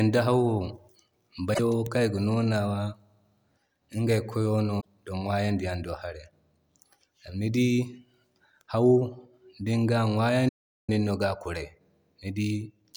di Hau wo bay yaŋo kan iga nunawa iŋgey koyo no don ŋwayandi yaŋo do hara. Ni di hau dinga ŋwayandi nino gani kuray ni di